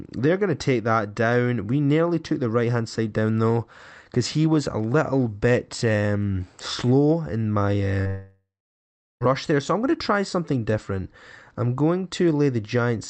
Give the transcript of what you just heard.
they're going to take that down. We nearly took the right-hand side down though because he was a little bit um, slow in my um, rush there. So I'm going to try something different. I'm going to lay the giant